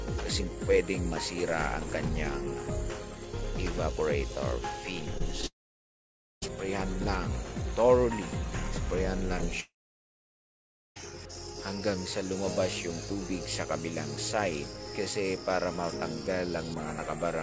kasi pwedeng masira ang kanyang evaporator fins. sprayan lang thoroughly. Sprayan lang siya hanggang sa lumabas yung tubig sa kabilang side kasi para matanggal ang mga nakabarang